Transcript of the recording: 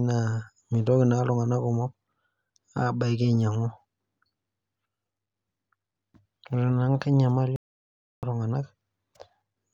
mebaki ltunganak ainyangu ore enkae nyamali tunganak